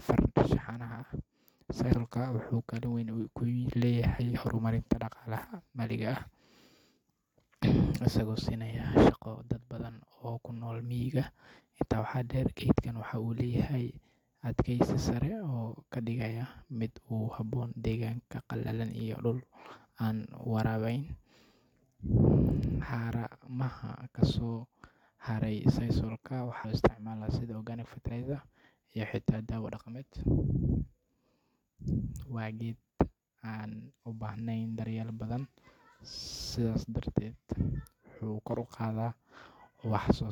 farshaxanka ah. Sisalka wuxuu kaalin weyn ku leeyahay horumarinta dhaqaalaha maxalliga ah, isagoo siinaya shaqo dad badan oo ku nool miyiga. Intaa waxaa dheer, geedkan waxa uu leeyahay adkaysi sare oo ka dhigaya mid ku habboon deegaanka qallalan iyo dhul aan waraabayn. Haramaha kasoo haray sisalka waxaa loo isticmaalaa sidii \organic fertilizer\ iyo xitaa daawo dhaqameed. Waa geed aan u baahnayn daryeel badan, sidaa darteedna wuxuu kor u qaadaa wax soo